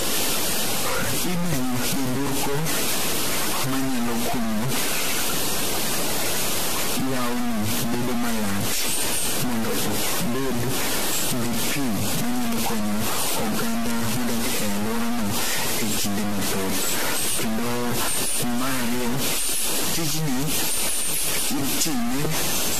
Imanyo nyamburko manyalo kunyo yaoni bedo malach mondo obed gi pi manyalo konyo oganda modak e alworano e kinde mathoth, kendo mar ariyo, tijni itime